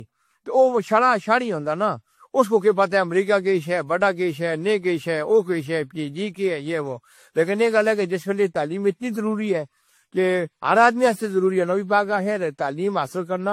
تاں اُس نوں چھڈ دتا جاندا نہ کہ اوہ بات امریکہ دی ہے، وڈی دی ہے، نہ دی ہے، او دی ہے، پی ایچ ڈی دی ہے، پر ایہ کلا دے جیسے کالج تعلیم اِنّی ضروری ہے کہ ہر آدمی دے لئی ضروری ہے۔ نواں باغ ہے تعلیم حاصل کرنا،